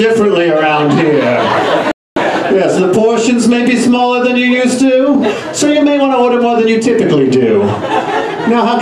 differently around here. Yes, the portions may be smaller than you used to, so you may want to order more than you typically do. Now, how